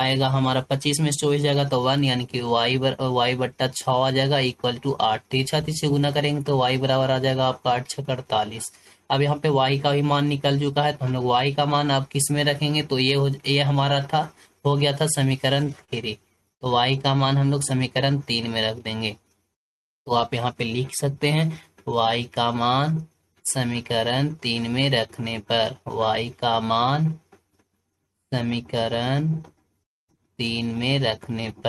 आएगा हमारा पच्चीस में चौबीस जाएगा तो वन यानी कि वाई बर वाई बट्टा छ आ जाएगा इक्वल टू आठ तीछा तो तीस से गुना करेंगे तो वाई बराबर आ जाएगा आपका आठ छः अड़तालीस अब यहाँ पे वाई का भी मान निकल चुका है तो हम लोग वाई का मान आप किस में रखेंगे तो ये हो ये हमारा था हो गया था समीकरण थ्री तो वाई का मान हम लोग समीकरण तीन में रख देंगे तो आप यहाँ पे लिख सकते हैं वाई का मान समीकरण तीन में रखने पर वाई का मान समीकरण तीन में रखने